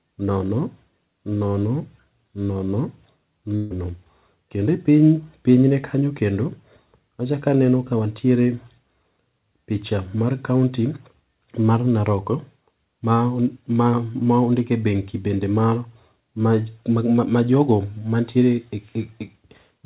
nono nono nono nono. Kendo e piny ,pinyne kanyo kendo achak aneno ka wantiere picha mar kaunti mar Narok ma ma ma, ondik e benki bende ma ma majogo mantiere